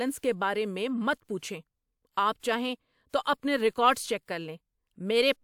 Balance کے بارے میں مت پوچھیں۔ آپ چاہیں تو اپنے ریکارڈز چیک کر لیں۔ میرے